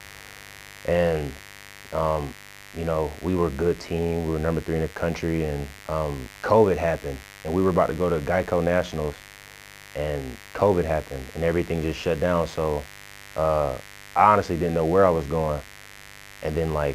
and um, you know, we were a good team. We were number three in the country, and um, COVID happened, and we were about to go to Geico Nationals, and COVID happened, and everything just shut down. So uh, I honestly didn't know where I was going. And then like